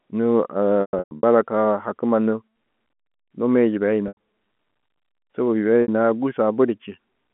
nû balak hakumma nû numi-ĩ yibeyunú. Sôbob yibeyinãá gûrs-ã budi čî,